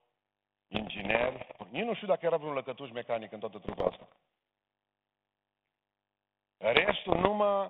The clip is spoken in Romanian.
ingineri, nici nu știu dacă era vreun lăcătuș mecanic în toată trupa asta. Restul numai